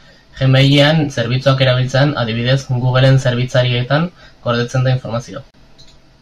Gmail-en zerbitzuak erabiltzean, adibidez, Google-en zerbitzarietan gordetzen da informazioa.